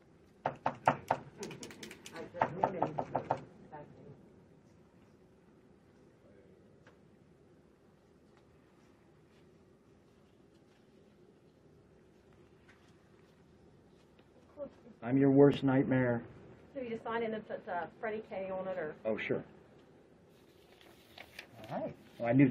I'm your worst nightmare you to sign and then put uh, Freddy K on it or? Oh, sure. All right. Well, I knew